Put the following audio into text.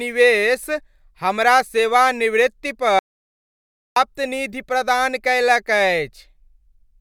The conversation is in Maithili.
निवेश हमरा सेवानिवृत्ति पर पर्याप्त निधि प्रदान कयलक अछि।